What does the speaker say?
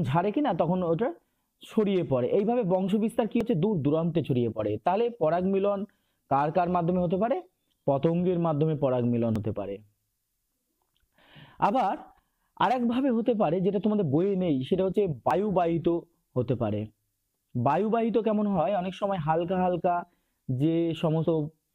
ঝাড়ে কিনা তখন ওটা ছড়িয়ে পড়ে এইভাবে বংশ বিস্তার কি হচ্ছে দূর দূরান্তে ছড়িয়ে পড়ে তাহলে পরাগ মিলন কার কার মাধ্যমে হতে পারে পতঙ্গের মাধ্যমে পরাগ মিলন হতে পারে আবার আরেকভাবে হতে পারে যেটা তোমাদের বইয়ে নেই সেটা হচ্ছে বায়ুবাহিত হতে পারে বায়ুবাহিত কেমন হয় অনেক সময় হালকা হালকা যে সমস্ত